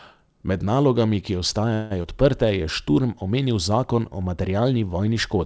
Med nalogami, ki ostajajo odprte, je Šturm omenil zakon o materialni vojni škodi.